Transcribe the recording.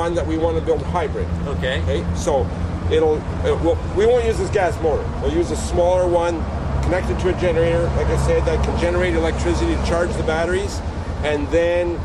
one that we want to build hybrid. Okay. Okay. So it'll, it will, we won't use this gas motor. We'll use a smaller one connected to a generator, like I said, that can generate electricity to charge the batteries, and then